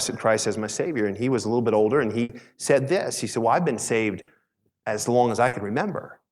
Christ as my Savior. And he was a little bit older and he said this. He said, well, I've been saved as long as I can remember.